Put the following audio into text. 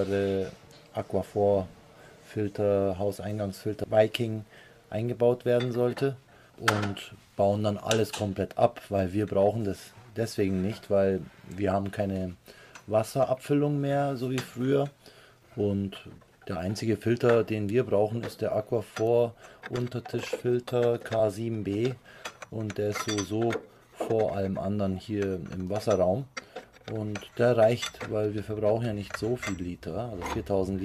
sinnvollere aquafor filter Hauseingangsfilter Viking eingebaut werden sollte und bauen dann alles komplett ab, weil wir brauchen das deswegen nicht, weil wir haben keine Wasserabfüllung mehr, so wie früher. Und der einzige Filter, den wir brauchen, ist der Aquafor Untertischfilter K7B und der ist so vor allem anderen hier im Wasserraum. Und der reicht, weil wir verbrauchen ja nicht so viel Liter, also 4000